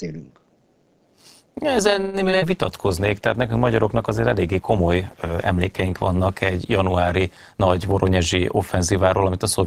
beszélünk. Ezzel némileg vitatkoznék, tehát nekünk magyaroknak azért eléggé komoly emlékeink vannak egy januári nagy voronyezsi offenzíváról, amit a szovjet